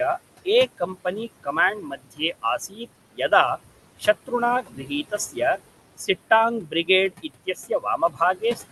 ए company कमाण्ड्मध्ये आसीत् यदा शत्रुणा गृहीतस्य सिट्टाङ्ब्रिगेड् इत्यस्य वामभागे स्थितं